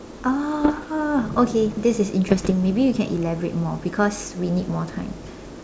uh okay this is interesting maybe you can elaborate more because we need more time